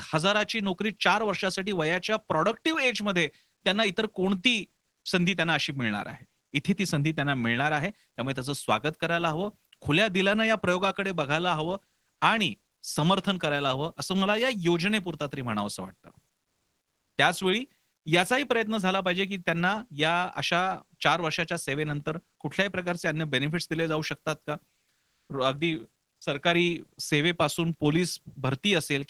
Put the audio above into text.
हजाराची नोकरी चार वर्षासाठी वयाच्या प्रॉडक्टिव्ह एजमध्ये त्यांना इतर कोणती संधी त्यांना अशी मिळणार आहे इथे ती संधी त्यांना मिळणार आहे त्यामुळे त्याचं स्वागत करायला हवं खुल्या दिलानं या प्रयोगाकडे बघायला हवं आणि समर्थन करायला हवं असं मला या योजनेपुरता तरी म्हणावं असं वाटतं त्याचवेळी याचाही प्रयत्न झाला पाहिजे की त्यांना या अशा चार वर्षाच्या सेवेनंतर कुठल्याही प्रकारचे अन्य बेनिफिट्स दिले जाऊ शकतात का अगदी सरकारी सेवेपासून पोलीस भरती असेल